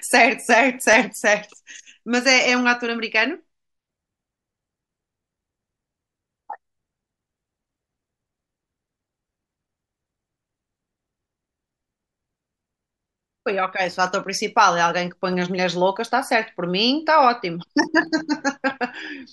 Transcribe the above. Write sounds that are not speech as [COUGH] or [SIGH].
Certo, certo, certo, certo. Mas é, é um ator americano? Foi ok, se o ator principal é alguém que põe as mulheres loucas, está certo. Por mim, está ótimo. [LAUGHS]